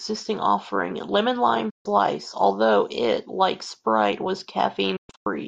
existing offering, lemon-lime Slice, although it, like Sprite, was caffeine-free.